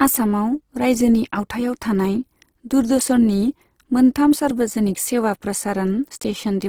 आसामाव रायजोनि आवथायाव थानाय दूरदर्शननि मोनथाम सार्वजनिक सेवा प्रसारण स्टेशन